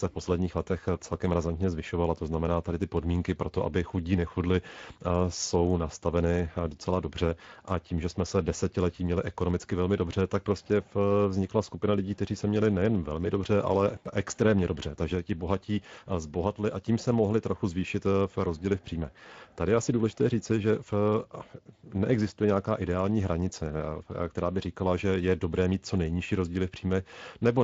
se v posledních letech celkem razantně zvyšovala. To znamená, tady ty podmínky pro to, aby chudí nechudli, jsou nastaveny docela dobře. A tím, že jsme se desetiletí měli ekonomicky velmi dobře, tak prostě vznikla skupina lidí, kteří se měli nejen velmi dobře, ale extrémně dobře. Takže ti bohatí zbohatli a tím se mohli trochu zvýšit v rozdíly v příjme. Tady asi důležité říci, že v, neexistuje nějaká ideální hranice, eh, která by říkala, že je dobré mít co nejnižší rozdíly v příjmech, nebo